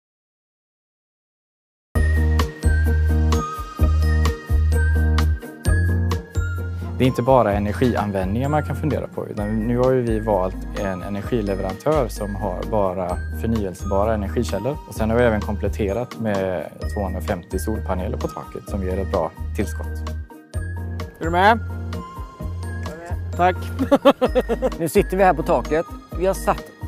Det är inte bara energianvändningen man kan fundera på utan nu har vi valt en energileverantör som har bara förnyelsebara energikällor. Och sen har vi även kompletterat med 250 solpaneler på taket som ger ett bra tillskott. Är du med? Tack! nu sitter vi här på taket. Vi har satt